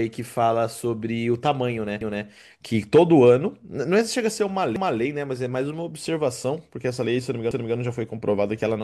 que fala sobre o tamanho, né? Que todo ano, n- não é se chega a ser uma lei, né? Mas é mais uma observação, porque essa lei, se eu não me engano, já foi comprovada que ela